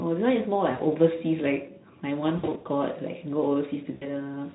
oh this one is more like overseas like like one whole cohort like can go overseas together